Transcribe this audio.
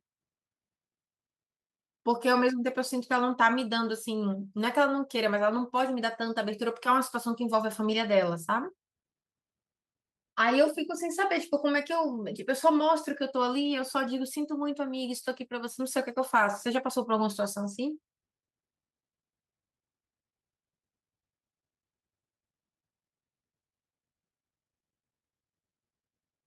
Porque ao mesmo tempo eu sinto que ela não tá me dando assim, não é que ela não queira, mas ela não pode me dar tanta abertura porque é uma situação que envolve a família dela, sabe? Aí eu fico sem saber, tipo, como é que eu, tipo, eu só mostro que eu tô ali, eu só digo, sinto muito, amiga, estou aqui pra você, não sei o que é que eu faço. Você já passou por alguma situação assim?